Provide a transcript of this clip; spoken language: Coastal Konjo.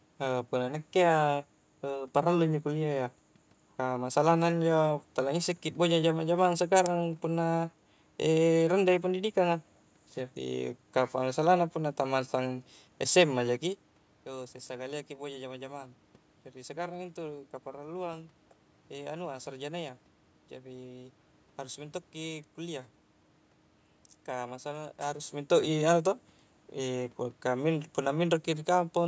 punna nakke ia parallu injo kuliayya, ka masala na injo tala ngisekki boja jama-jamang sekarang punna rendah i pendidikan a, ka masalahna sekarang punna tammatang sma jki, sessa kaliaki boja jama jamang, jari sekarang intu rikaparalluang anua sarjanayya, jari harus mintodo ki kullia, ka masalahna harus mento i anu to ka punna minro-minroki ri kampong